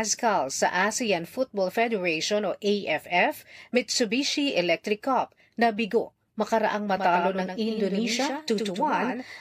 ASCAL sa ASEAN Football Federation o AFF Mitsubishi Electric Cup na bigo makaraang matalo ng Indonesia 2-1